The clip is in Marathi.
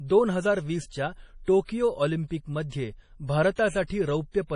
दोन हजार वीसच्या टोकियो ऑलिम्पिकमध्ये भारतासाठी रौप्य